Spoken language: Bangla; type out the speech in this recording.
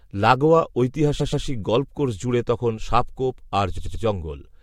লাগোয়া ঐতিহাসিক গল্ফ কোর্স জুড়ে তখন সাপখোপ আর জঙ্গল